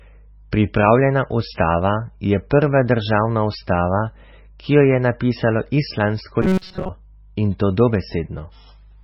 Pripravljena ustava je prva državna ustava, ki jo je napisalo islandsko ljudstvo, in to dobesedno.